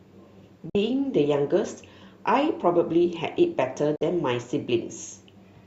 being the youngest I probably had it better than my siblings